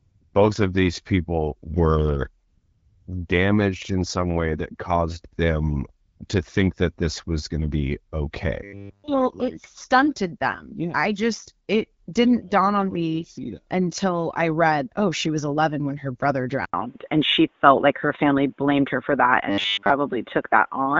both of these people were damaged in some way that caused them to think that this was going to be okay. Well, like, it stunted them. Yeah. I just it didn't dawn on me until I read, oh, she was 11 when her brother drowned, and she felt like her family blamed her for that, and she probably took that on.